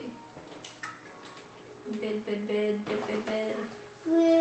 Bed, bed, bed, bed, bed, bed. We're